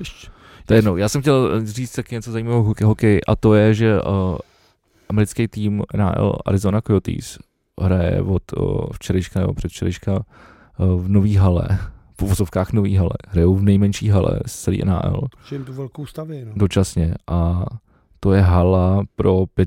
Ještě... To je jedno, já jsem chtěl říct taky něco zajímavého hokej, a to je, že uh, americký tým na Arizona Coyotes hraje od včerejška nebo předčerejška v nový hale, v uvozovkách nový hale. Hrajou v nejmenší hale z celý NHL. Protože jim tu velkou staví. No. Dočasně. A to je hala pro pět